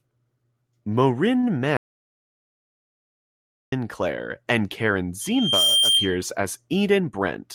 Marin Mazzie Sinclair, and Karen Ziemba appears as Eden Brent.